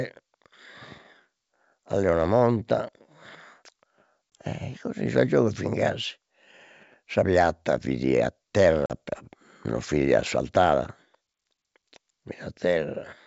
a lena monta, e così sos giogos fin gasi, sa piatta fit a terra tando non fit isfaltada, fit a terra